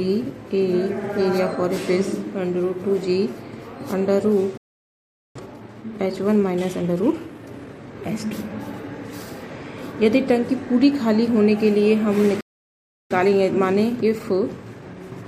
D A area orifice under root two G under root H one minus under root S two यदि टंकी पूरी खाली होने के लिए हम निकालेंगे माने इफ